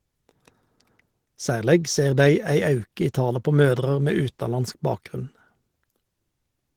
Særleg ser dei ei auke i talet på mødrer med utanlandsk bakgrunn.